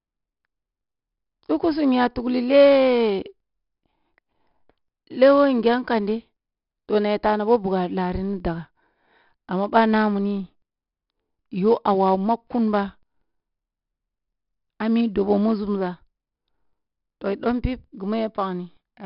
dukusum nya tukli leh leh wo nghem ka nde toh yara tah na ɓoh a nah wuni yo a makkun ba a mi doho mu nzuza toh dom pip ghi mu paghni